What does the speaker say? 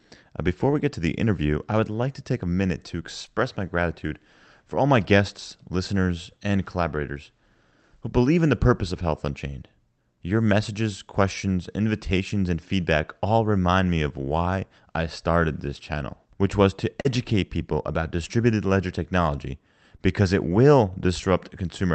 Uh, before we get to the interview, I would like to take a minute to express my gratitude for all my guests, listeners, and collaborators who believe in the purpose of Health Unchained. Your messages, questions, invitations, and feedback all remind me of why I started this channel, which was to educate people about distributed ledger technology because it will disrupt consumer